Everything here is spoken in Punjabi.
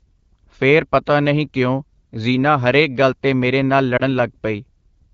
ਫੇਰ ਪਤਾ ਨਹੀਂ ਕਿਉਂ ਜ਼ੀਨਾ ਹਰੇਕ ਗੱਲ ਤੇ ਮੇਰੇ ਨਾਲ ਲੜਨ ਲੱਗ ਪਈ.